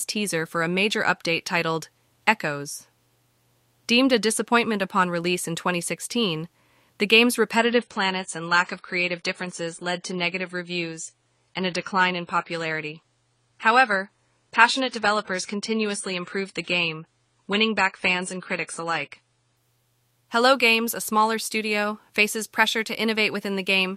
teaser for a major update titled Echoes. Deemed a disappointment upon release in 2016, the game's repetitive planets and lack of creative differences led to negative reviews and a decline in popularity. However, passionate developers continuously improved the game, winning back fans and critics alike. Hello Games, a smaller studio, faces pressure to innovate within the game,